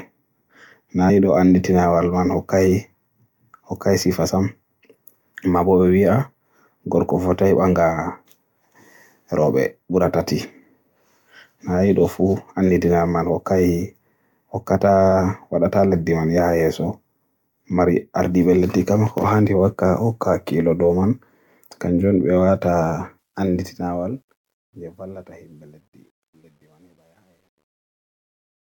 non. Ɗo'o kam to innu aadama'en no woodunoo-ngo; hakkiilo wonɗon haanaayi kanko gujjuɗo ceedo ɗuuɗko ko leydi haɓɓiree no o haɓɓiraa. Nden kanko gujjuɗo ceedoy walla mi wi'a kuungel pamarel kanko maa o haɓɓiraa no o haɓɓiraa. Ammaa non leydi ndin e goɗɗi sariyaaji ɗin non ɗi ngoniri non ɗi njahirta.